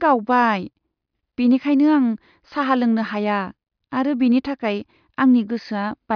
गावबाय, बेनिखायनो आं साहा लोंनो हाया आरो बिनि थाखाय आंनि गोसोआ